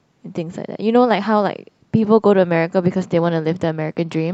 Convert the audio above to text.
things like that you know like how like people go to America because they want to live their American dream